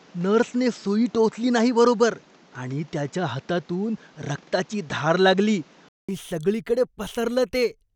नर्सने सुई टोचली नाही बरोबर आणि त्याच्या हातातून रक्ताची धार लागली आणि सगळीकडे पसरलं ते.